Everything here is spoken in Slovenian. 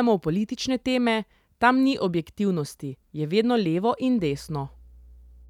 v politične teme, tam ni objektivnosti, je vedno levo in desno.